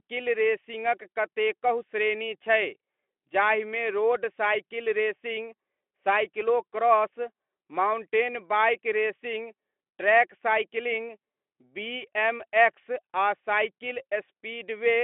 cycle रेसिङ्गक कतेकहु श्रेणी छै जाहिमे road cycle racing, cyclo cross, mountain bike racing, track cycling, BMX आ साइकिल स्पीडवे